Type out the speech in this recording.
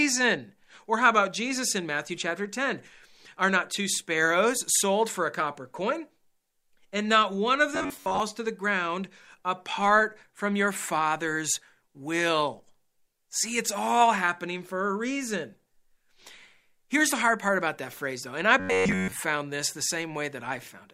reason. Or how about Jesus in Matthew chapter 10? Are not two sparrows sold for a copper coin? And not one of them falls to the ground apart from your Father's will. See, it's all happening for a reason. Here's the hard part about that phrase, though, and I bet you have found this the same way that I found